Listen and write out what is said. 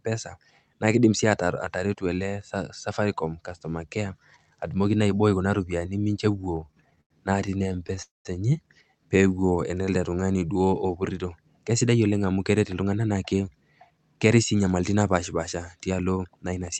empesa, naa keidim sii ataretu ele Safaricom customer care atumoki naa aibooy kuna ropiani mincho ewuo natii naa emoesa enye peewuo naa enele tung'ani duo opurito. kesidai oleng' amu keret iltung'ana naake keatai sii inyamalitin naapasha tialo naa ina